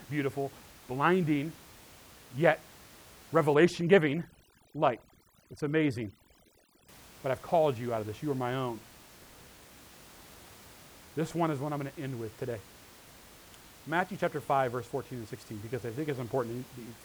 beautiful, blinding, yet revelation giving light. It's amazing. But I've called you out of this. You are my own. This one is what I'm going to end with today. Matthew chapter 5, verse 14 and 16, because I think it's important.